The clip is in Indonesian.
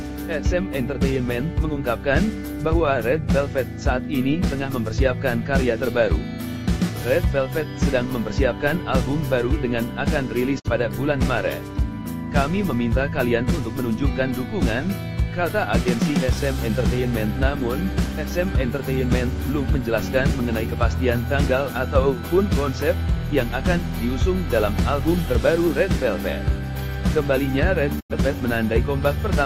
SM Entertainment mengungkapkan bahwa Red Velvet saat ini tengah mempersiapkan karya terbaru, Red Velvet sedang mempersiapkan album baru dengan akan rilis pada bulan Maret. Kami meminta kalian untuk menunjukkan dukungan, kata agensi SM Entertainment namun, SM Entertainment belum menjelaskan mengenai kepastian tanggal ataupun konsep, yang akan diusung dalam album terbaru Red Velvet. Kembalinya Red Velvet menandai kompak pertama